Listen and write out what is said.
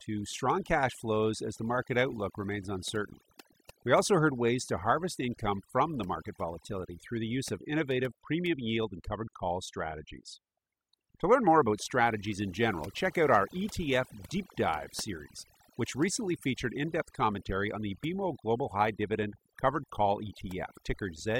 to strong cash flows as the market outlook remains uncertain. We also heard ways to harvest income from the market volatility through the use of innovative premium yield and covered call strategies. To learn more about strategies in general, check out our ETF Deep Dive series, which recently featured in depth commentary on the BMO Global High Dividend Covered Call ETF, ticker